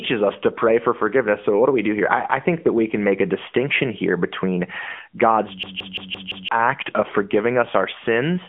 us to pray for forgiveness. So, what do we do here? I, I think that we can make a distinction here between God's act of forgiving us our sins